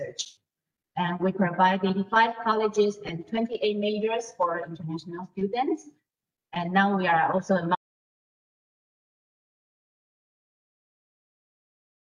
research. And we provide 85 colleges and 28 majors for international students. And now we are also a